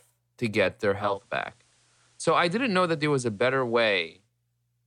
to get their health back. So I didn't know that there was a better way